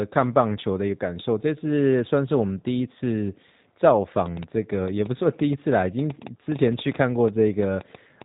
看棒球的一个感受，这是算是我们第一次造访这个，也不是说第一次来，已经之前去看过这个，